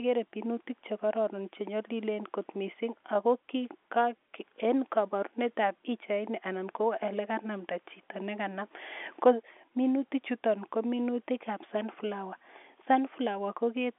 kekere minutik che kororon che nyolilen kot mising ago, en koporunet ab pichaini ala olekanamnda chito nekanam ko minutichuto ko minutik ab sunflower sunflower ko ketit